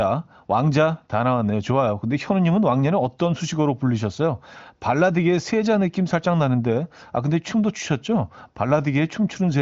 왕자 다 나왔네요. 좋아요. 근데 현우님은 왕년에 어떤 수식어로 불리셨어요? 발라드계의 세자 느낌 살짝 나는데, 아, 근데 춤도 추셨죠? 발라드계의 춤추는